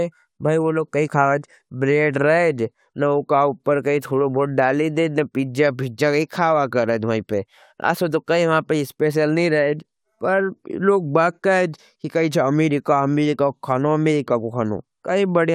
भाई वो लोग कही खावा हजच, ब्रेड रहेज। न उका उपर कही थोड़ो भोट डाली देज, न पिज्जा पिज्जा कही खावा करें। भाईपे आजकल अमेरिका में लोगबाग भारतीय खाना खाना खाना पसंद करें। भारतीय खावा हजच, ब्रेड रहेज,